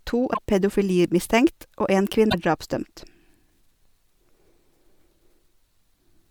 to pedofili-mistenkt og en kvinne er drapsdømt.